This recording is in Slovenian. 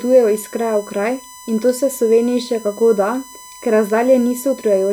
potujejo iz kraja v kraj, in to se v Sloveniji še kako da, ker razdalje niso utrujajoče